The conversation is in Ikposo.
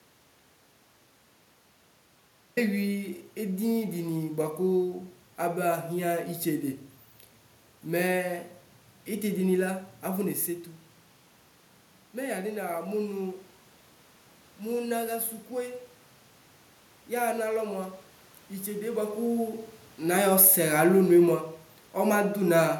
abewi edini dini buaku abahia ɩtsede mɛ ɩtidini la afɔnesetu mɛ yanixla yamu nu mu naxa sukue yaxa nalɔ mua itsede buaku nayɔ seha alɔnue mua ɔmaduna